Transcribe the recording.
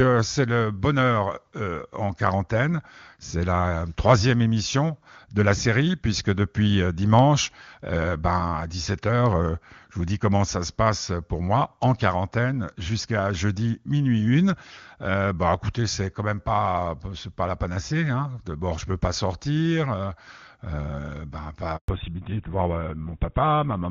euh, c'est le bonheur euh, en quarantaine. C'est la troisième émission de la série, puisque depuis dimanche, ben, à 17h, je vous dis comment ça se passe pour moi en quarantaine jusqu'à jeudi minuit 1. Ben, écoutez, c'est quand même pas, pas la panacée. Hein. D'abord, je peux pas sortir. Euh, ben, pas possibilité de voir mon papa, ma